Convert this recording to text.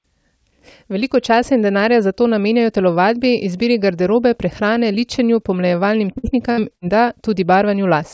Veliko časa in denarja zato namenjajo telovadbi, izbiri garderobe, prehrani, ličenju, pomlajevalnim tehnikam in da, tudi barvanju las.